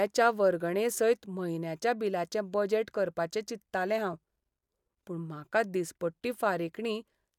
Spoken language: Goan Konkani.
वर्गणेसयत म्हयन्याच्या बिलाचें बजेट करपाचें चिंत्तालें हांव, पूण म्हाका दिसपट्टी फारीकणी